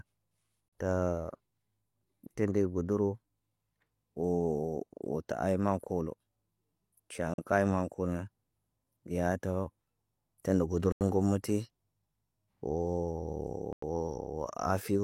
təə tende godoro. Woo ta aymaan koolo. Ʃan kay maan kona. Yaa tə, talə guduru kə mati. Woo afe